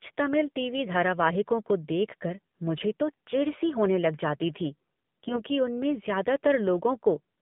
Tamil TV धारावाहिकों को देखकर मुझे तो चिढ़ सी होने लग जाती थी, क्योंकि उनमें ज़्यादातर लोगों को